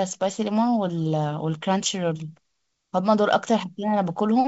سبايسي ليمون وال والكرانشي رول هما دول اكتر حاجتين انا باكلهم